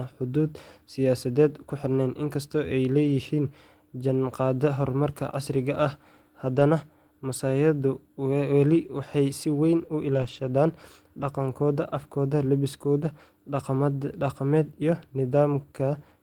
xuduud siyaasadeed ku xiran. Inkastoo ay la jaanqaadeen horumarka casriga ah, haddana Masaaydu weli waxay si weyn u ilaashadaan dhaqankooda, afkooda, labiskooda dhaqameed, iyo nidaamka